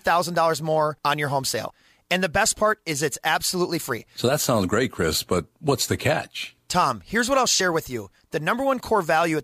thousand dollars more on your home sale. And the best part is it's absolutely free. So that sounds great, Chris, but what's the catch? Tom, here's what I'll share with you. The number one core value at